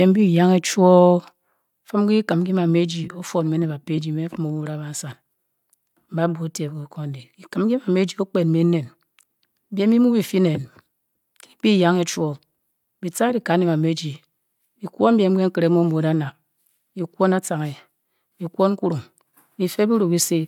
Bem be yankeh guor fem le etem nye mameji ofiam le pasoaja me fem omu le ba da meh mbe ote le okanday kakem nke mamaji opkel mo enen bem be mu be fe nen be yauk chor be tar letem ke maneji be con bem nbe be la nap be con a tang be con imkulung feir balow kan